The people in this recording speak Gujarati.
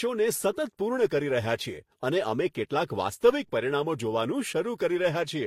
લક્ષ્યોને સતત પૂર્ણ કરી રહ્યા છીએ અને અમે કેટલાક વાસ્તવિક પરિણામો જોવાનું શરૂ કરી રહ્યા છીએ.